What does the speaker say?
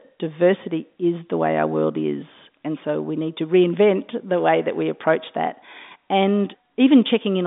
that diversity is the way our world is. And so we need to reinvent the way that we approach that. And even checking in